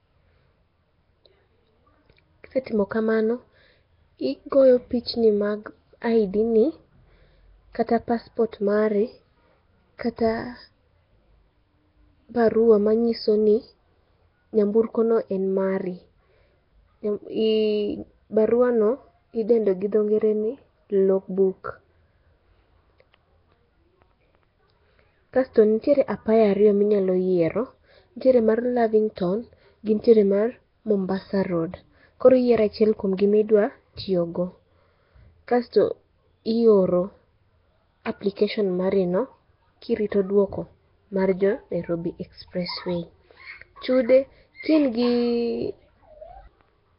Kisetimo kamano, igoyo pichni mag ID ni kata passport mari, kata barua manyiso ni nyamburko no mari. Barua no idendo gi dho ngere ni logbook. Kasto nitiere apaya ariyo minyalo yiero, nitiere mar Lavington, gi nitiere mar Mombasa Road. Koro iyiero achiel kuomgi midwa tiyogo, kasto ioro application mari no, kirito dwoko mar jo Nairobi Expressway. Chude kiin gi